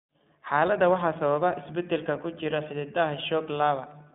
Xaaladda waxaa sababa isbeddellada ku jira hiddaha SHOC lawa.